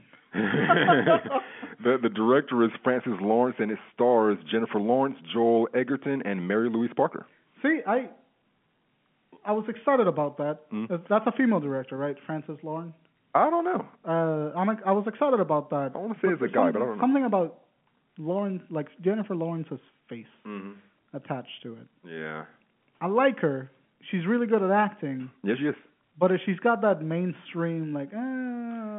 the, the director is Francis Lawrence, and it stars Jennifer Lawrence, Joel Edgerton, and Mary Louise Parker. See, I I was excited about that. Mm. That's a female director, right? Francis Lawrence. I don't know. Uh, I'm, I was excited about that. I want to say but it's a guy, but I don't know. Something about Lawrence, like Jennifer Lawrence's face mm-hmm. attached to it. Yeah. I like her. She's really good at acting. Yes, she is. But if she's got that mainstream, like, uh,